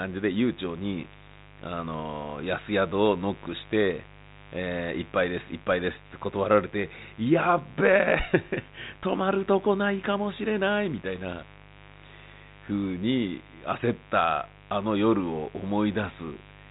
感じで悠長に、あのー、安宿をノックして、えー、いっぱいです、いっぱいですって断られて、やっべえ泊 まるとこないかもしれないみたいな風に焦ったあの夜を思い出す